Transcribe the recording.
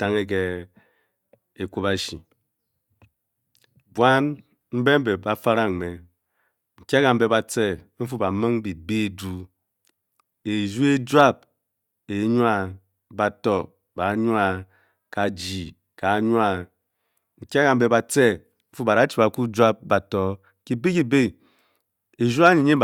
tanghe ke ekwabashi buan mbe be ba franghe me n-kia kambe batce m-fu ba mung be bae edu. erughe e-juap e-juna. batu ba juna. ka ji k-jura, n-kia kambe bafce bada chi baku juap mbe